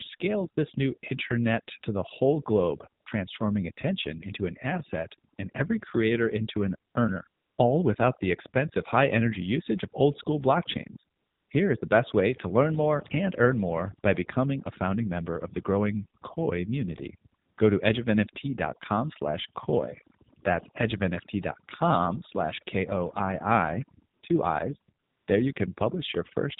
scales this new internet to the whole globe, transforming attention into an asset and every creator into an earner, all without the expensive high energy usage of old school blockchains. Here is the best way to learn more and earn more by becoming a founding member of the growing Koii community. Go to edgeofnft.com slash Koii that's edgeofnft.com slash K-O-I-I, two I's. There you can publish your first